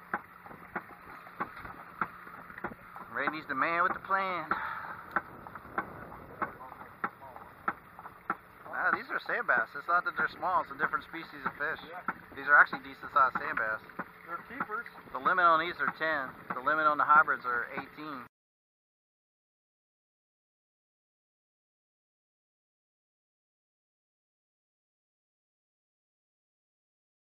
Randy's the man with the plan. Ah, these are sand bass. It's not that they're small, it's a different species of fish. These are actually decent sized sand bass. They're keepers. The limit on these are 10. The limit on the hybrids are 18.